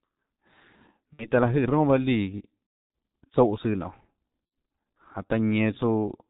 taã láhå jøè ronà bahâ líã tsoúhå søã nonê jáhå taâ ñenå tsouã